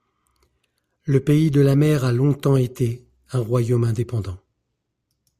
Le Pays de la Mer a longtemps été un royaume indépendant.